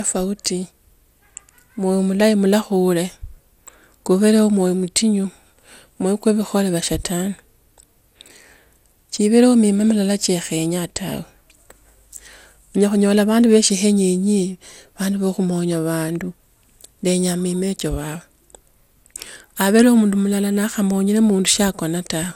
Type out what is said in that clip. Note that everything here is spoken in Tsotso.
tofauti, mwoyo mulahi mulakhule, kube no omwoyo mtinyu. Omwoyo kwa bikhole bie shetani. Chibeleho miima milala chiakheenyaa tawe, onya onyala khunyola abandu ndeenya emiima tsio baho abere omundu mulala nakhomonyere omundu shiakonaa tawe